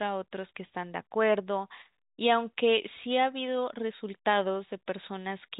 otros que están de acuerdo. Y aunque sí ha habido resultados de personas que